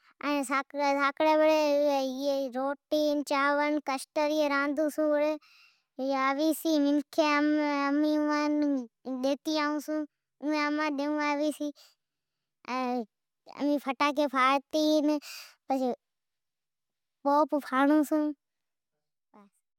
ساکڑی چانور ، کسٹر کھانئون چھون این کجھ منکھین آوی چھے ، اوین امان ٖڈیئی چھےامین اوان ڈئون چھون فٹاکی فوب ڑون چھون